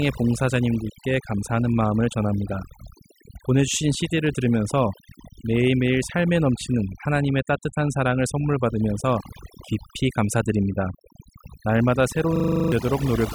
봉사자님들께 감사하는 마음을 전합니다. 보내주신 CD를 들으면서 매일매일 삶에 넘치는 하나님의 따뜻한 사랑을 선물 받으면서 깊이 감사드립니다. 날마다 새로운 되도록 노력하고